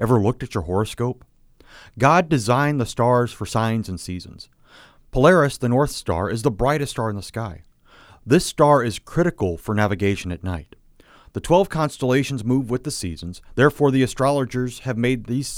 Ever looked at your horoscope? God designed the stars for signs and seasons. Polaris, the North Star, is the brightest star in the sky. This star is critical for navigation at night. The 12 constellations move with the seasons, therefore, the astrologers have made these